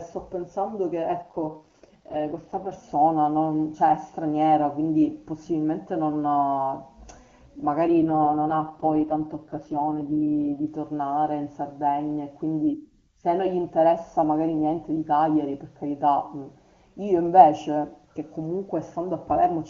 sto pensando che, ecco, eh, questa persona non, cioè, è straniera, quindi possibilmente non, ha- magari no- non ha poi tanta occasione di, di tornare in Sardegna e quindi se non gli interessa magari niente di Cagliari, per carità. mh. Io invece, che comunque stando a Palermo